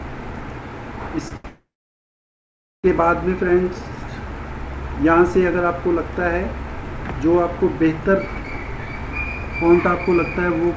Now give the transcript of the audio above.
इसके बाद में फ्रेंड्स यहाँ से अगर आपको लगता है जो आपको बेहतर फ़ॉन्ट आपको लगता है वो